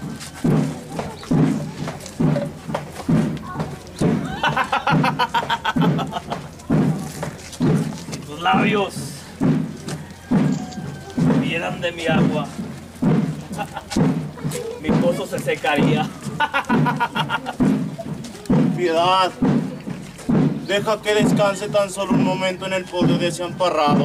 Tus labios vieran de mi agua. mi pozo se secaría. Deja que descanse tan solo un momento en el podio de ese No